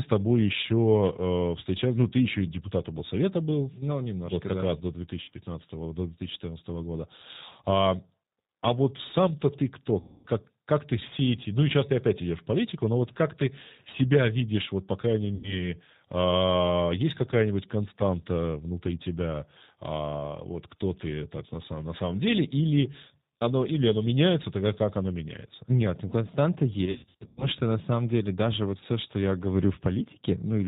с тобой еще э, встречались, ну, ты еще и депутат облсовета был. Ну, немножко, Вот как раз до 2015, до 2014 года. А, а вот сам-то ты кто? как, как ты все эти, ну и сейчас ты опять идешь в политику, но вот как ты себя видишь, вот по крайней мере, э, есть какая-нибудь константа внутри тебя, э, вот кто ты так на, самом на самом деле, или оно или оно меняется, тогда как оно меняется? Нет, ну константа есть, потому что на самом деле даже вот все, что я говорю в политике, ну или